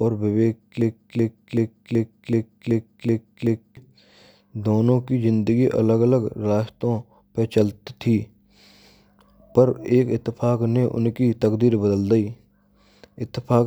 aur vivek ki donon ki jindagi alag alag raston per chalti thi. Par ek itefaq ne unki takdeer badal dayi itefaq